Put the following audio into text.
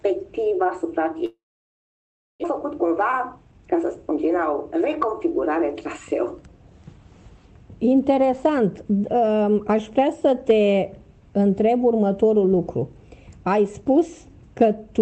perspectiva asupra făcut cumva, ca să spun din nou, reconfigurare traseu. Interesant. Aș vrea să te întreb următorul lucru. Ai spus că